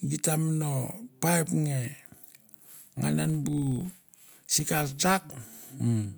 ti tamno paip nge ngan an bu sikar tsak, mmm.